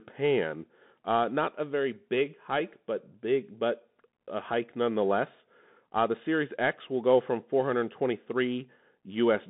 Japan. Uh, not a very big hike, but big, but a hike nonetheless. Uh, the Series X will go from 423 US